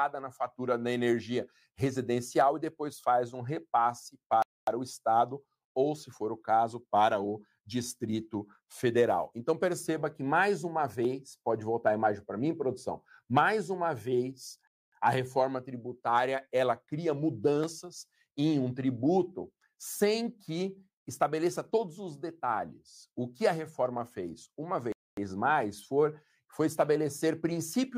na fatura da energia residencial e depois faz um repasse para o estado ou, se for o caso, para o Distrito Federal. Então perceba que mais uma vez, pode voltar a imagem para mim, produção. Mais uma vez, a reforma tributária, ela cria mudanças em um tributo sem que estabeleça todos os detalhes. O que a reforma fez, uma vez mais, for, foi estabelecer princípios